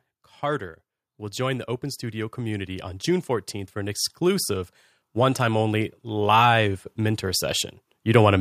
Carter will join the open studio community on June 14th for an exclusive, one time only live mentor session. You don't want to